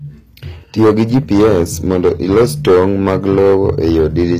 Tiyo gi GPS mondo ilos tong’ mag lowo e yor dijital.